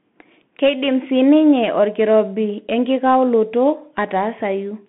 keidim siininye orkirobi enkikaoloto aataasayu.